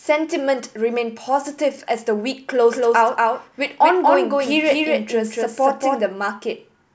sentiment remain positive as the week closed out with ongoing period interest supporting the market